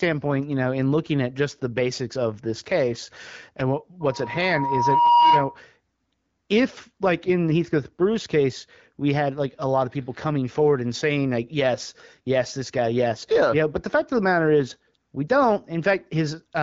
standpoint, you know, in looking at just the basics of this case and what, what's at hand is that you know if like in the Heathcliff Bruce case, we had like a lot of people coming forward and saying like yes, yes, this guy, yes, yeah, yeah. But the fact of the matter is, we don't. In fact, his uh,